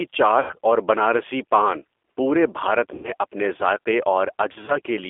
چاٹ اور بنارسی پان پورے بھارت اپنے ذائقے اور اجزا کے